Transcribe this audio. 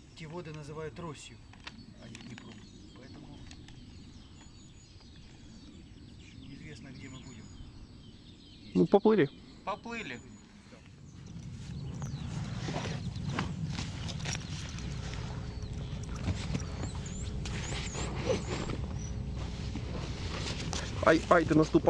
те воды называют Росью, а не Днепром. Поэтому неизвестно, где мы будем. Ну, поплыли. Поплыли. Ай, ай, ты наступаешь